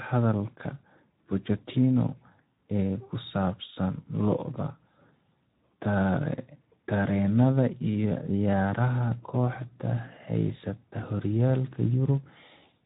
hadalka Pochettino ee ku saabsan lo'da, tareenada iyo ciyaaraha kooxda heysata horyaalka Yurub